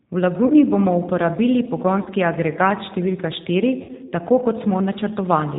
V Laguni bomo uporabili pogonski agregat številka štiri, tako kot smo načrtovali.